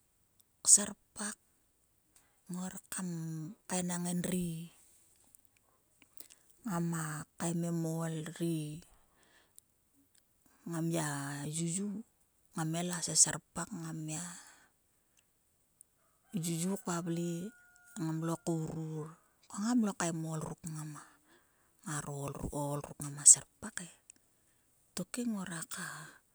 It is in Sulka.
kserpak. Nguar kam enang endri ngama kaemem o ol ri endri ngam gia yuyu ngam ngai la seserpark ngam gia yuyu kvavle ngamlo kourur ko ngam lo kaem ol ruk. ngama laa serpake e. Tokhe ngoraka